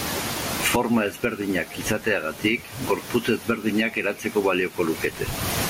Forma ezberdinak izateagatik, gorputz ezberdinak eratzeko balioko lukete.